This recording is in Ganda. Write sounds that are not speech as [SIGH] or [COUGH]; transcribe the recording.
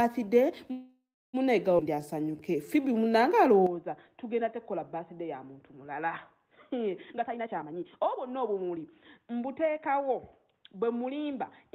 bathday munaye gafrend asanyuke fibi munanga alowooza tugenda tekukola bathday ya muntu mulala [LAUGHS] nga talina kyamanyi obwonna obwo muli mbuteekawo bwe mulimba nti